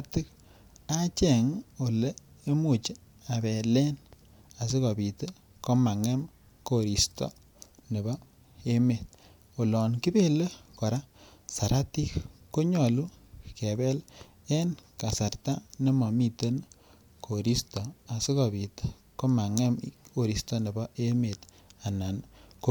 acheng' ole imuchi apelen asikopit komang'em korista nepa emet. Olan kipele kora saratik ko nyalu kepel eng' kasarta ne mamiten koristo asikopit komang'em korista nepo emet anan